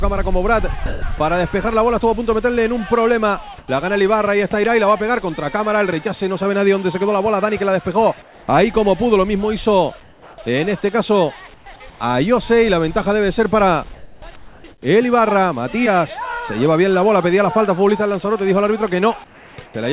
Cámara como Brad. Para despejar la bola estuvo a punto de meterle en un problema. La gana el Ibarra, ahí está y la va a pegar contra Cámara. El rechace, no sabe nadie dónde se quedó la bola. Dani que la despejó. Ahí como pudo, lo mismo hizo en este caso a Y La ventaja debe ser para el Ibarra. Matías se lleva bien la bola, pedía la falta. Futbolista Lanzarote dijo al árbitro que no. Se la